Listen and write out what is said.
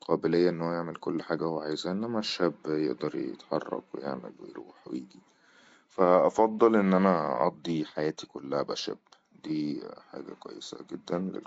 قابلية انو يعمل كل حاجة هو عايزها انما الشب يقدر يتحرك ويعمل ويروح ويجي فأفضل ان ائضي حياتي كلها بشب دي حاجة كويسة جدا للكل